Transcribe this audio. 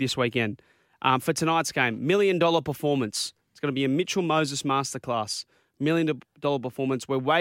this weekend. Um, for tonight's game, million dollar performance. It's going to be a Mitchell Moses masterclass. Million dollar performance. We're